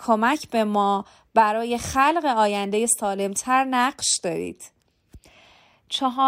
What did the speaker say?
کمک به ما برای خلق آینده سالمتر نقش دارید چهار